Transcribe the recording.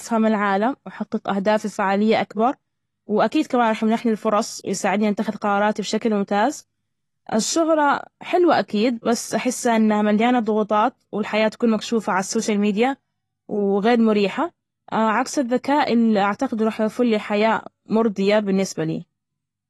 أفهم العالم، واحقق أهداف وفاعلية أكبر، وأكيد كمان رح يمنحني الفرص، ويساعدني نتخذ قراراتى بشكل ممتاز. الشهرة حلوة أكيد، بس أحسها إنها مليانة ضغوطات، والحياة تكون مكشوفة على السوشيال ميديا وغير مريحة، عكس الذكاء اللي أعتقده راح يوفر لي حياة مرضية بالنسبة